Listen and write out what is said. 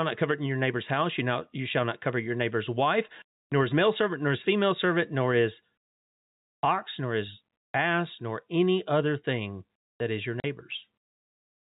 not covet in your neighbor's house. You, not, you shall not covet your neighbor's wife, nor his male servant, nor his female servant, nor his ox, nor his ass, nor any other thing that is your neighbor's.